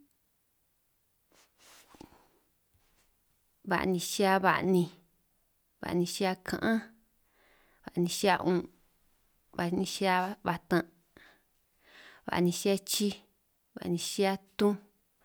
ba'ninj xihia ba'ninj, ba'ninj xihia ka'anj, ba'ninj xihia 'un', ba'ninj xihia batan', ba'ninj xihia chij, ba'ninj xihia tunj,